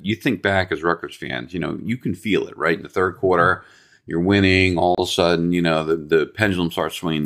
you think back as Rutgers fans, you know, you can feel it, right? In the third quarter, you're winning, all of a sudden, you know, the, the pendulum starts swinging